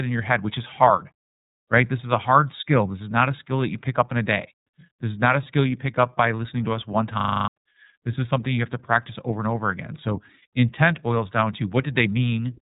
in your head, which is hard, right? This is a hard skill. This is not a skill that you pick up in a day. This is not a skill you pick up by listening to us one time. This is something you have to practice over and over again. So intent boils down to what did they mean,